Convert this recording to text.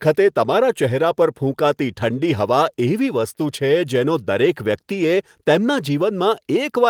વખતે તમારા ચહેરા પર ફૂંકાતી ઠંડી હવા એવી વસ્તુ છે, જેનો દરેક વ્યક્તિએ તેમના જીવનમાં એકવાર